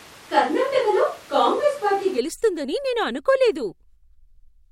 కర్ణాటకలో కాంగ్రెస్ పార్టీ గెలుస్తుందని నేను అనుకోలేదు.